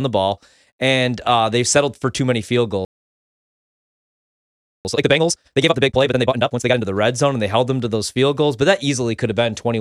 the ball, and uh, they've settled for too many field goals. like the Bengals, they gave up the big play, but then they buttoned up once they got into the red zone and they held them to those field goals. But that easily could have been 21